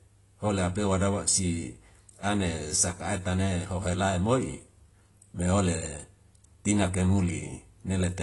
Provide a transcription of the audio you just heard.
hola apeu ada wa si ane saka etane ho hela moi me ole tina kemuli ne lete